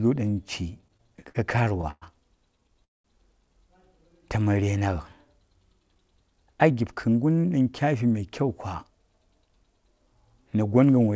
gyo dang ci ka kaar wa tamari nag ai gifkgen kyafi mai yau kuwa na gonga wo